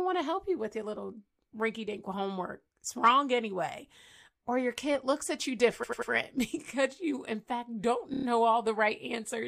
want to help you with your little rinky dink homework. It's wrong anyway. Or your kid looks at you different because you, in fact, don't know all the right answers.